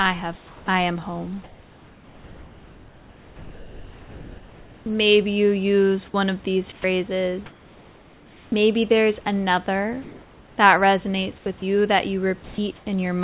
I have I am home. Maybe you use one of these phrases. Maybe there's another that resonates with you that you repeat in your